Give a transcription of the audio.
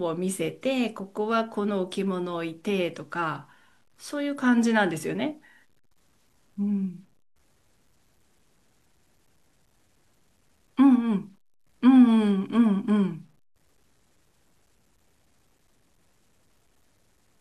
を見せて、ここはこの置物を置いてとか、そういう感じなんですよね。うん。うんうん。うんうんうんうん。